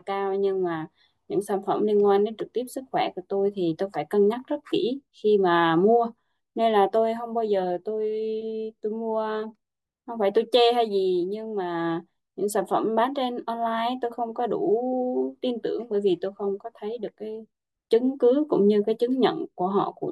cao nhưng mà những sản phẩm liên quan đến trực tiếp sức khỏe của tôi thì tôi phải cân nhắc rất kỹ khi mà mua nên là tôi không bao giờ tôi tôi mua không phải tôi chê hay gì nhưng mà những sản phẩm bán trên online tôi không có đủ tin tưởng bởi vì tôi không có thấy được cái chứng cứ cũng như cái chứng nhận của họ cụ